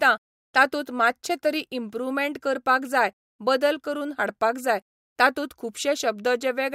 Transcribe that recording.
तातूंत मात्शें तरी इंप्रुवमेंट करपाक जाय बदल करून हाडपाक जाय तातूंत खुबशे शब्द जे वेगळे